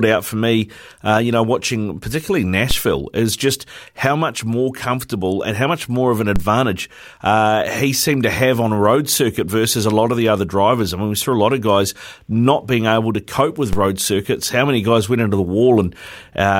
out for me, uh, you know, watching particularly Nashville is just how much more comfortable and how much more of an advantage uh, he seemed to have on a road circuit versus a lot of the other drivers. I mean, we saw a lot of guys not being able to cope with road circuits. How many guys went into the wall uh,